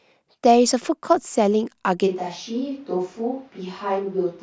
there is a food courts selling Agedashi Dofu behind Wilton's